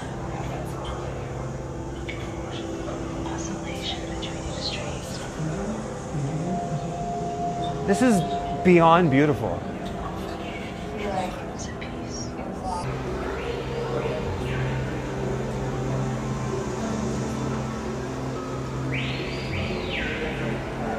This is beyond beautiful.